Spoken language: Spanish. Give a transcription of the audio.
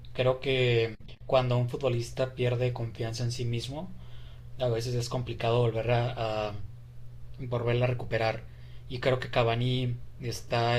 Creo que cuando un futbolista pierde confianza en sí mismo, a veces es complicado volver a, a- volverla a recuperar. Y creo que Cavani está